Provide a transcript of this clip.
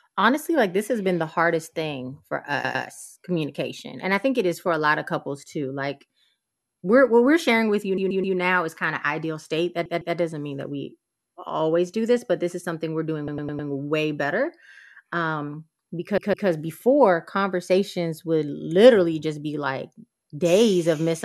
honestly like this has been the hardest thing for us communication, and I think it is for a lot of couples too. Like we're what we're sharing with you now is kind of ideal state. That doesn't mean that we always do this, but this is something we're doing way better. Um, because before conversations would literally just be like days of